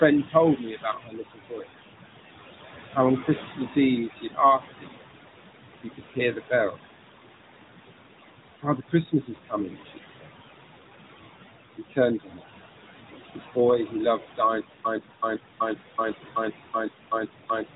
friend told me about her little boy. How on Christmas Eve she had asked him if he could hear the bells. Father Christmas is coming, she'd said. He turned to her, this boy who loved dinosaurs,